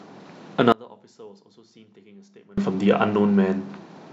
another officer was also seen taking A statement from the unknown man